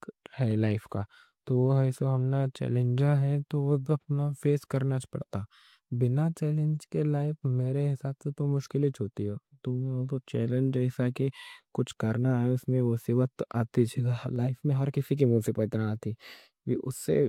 ایک پارٹ ہے۔ تو ہمنا چیلنجز رہتے، تو ان کو فیس کرنا پڑتا۔ bِنا چیلنج کے لائف میرے حساب سے تو مشکلیں ہوتی ہیں۔ bِنا چیلنج کے لائف میرے حساب سے تو مشکلیں ہوتی ہیں۔ bِنا چیلنج کے لائف میرے حساب سے تو مشکلیں ہوتی ہیں۔ چیلنج جیسا کہ کچھ کرنا آئے، اس میں سیکھ آتی ہے۔ لائف میں ہر کسی کی بہتریاں آتی ہیں۔ اس سے